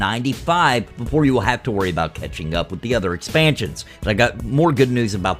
95 before you will have to worry about catching up with the other expansions. I got more more good news about